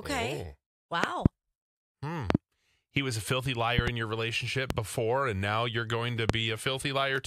Okay. Oh. Wow. Hmm. He was a filthy liar in your relationship before, and now you're going to be a filthy liar